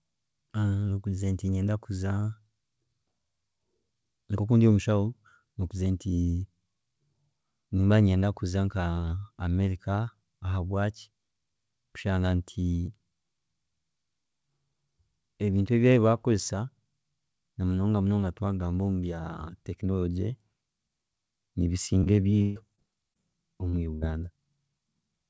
Nkugizire nti ninyenda kuzai, nkoku ndi omushaho, nkugizire nti ninyenda kuza America ahabwaki, kushanga nti ebintu ebyabo ebi bakukozesa namunonga munonga twagamba omu bya technology, nibisinga ebyeitu omu Uganda,